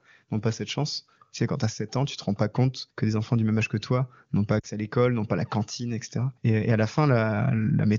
n'ont pas cette chance. Tu sais, quand t'as 7 ans, tu te rends pas compte que des enfants du même âge que toi n'ont pas accès à l'école, n'ont pas la cantine, etc. Et, à la fin, la, maîtresse,